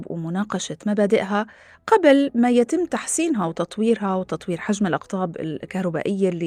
ومناقشة مبادئها قبل ما يتم تحسينها وتطويرها وتطوير حجم الأقطاب الكهربائية اللي